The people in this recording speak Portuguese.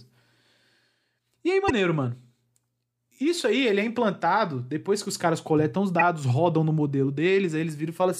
E aí, maneiro, mano. Isso aí, ele é implantado depois que os caras coletam os dados, rodam no modelo deles, aí eles viram e falam